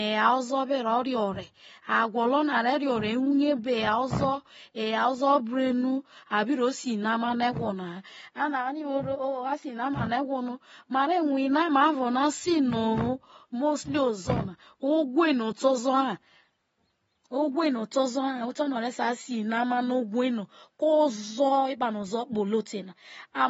ha owhe no oti ozoro ha otierono a sai si iname no no fio ozoro eya